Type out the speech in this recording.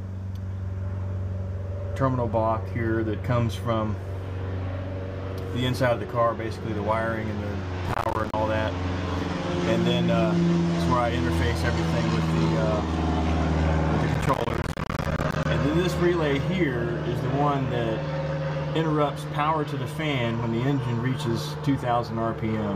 terminal block here that comes from the inside of the car, basically the wiring and the power and all that. And then uh, it's where I interface everything with the, uh, with the controllers. And then this relay here is the one that interrupts power to the fan when the engine reaches 2,000 RPM